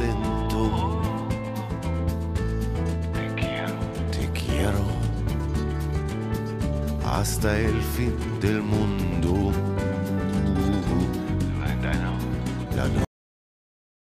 violento. hasta el fin del mundo. La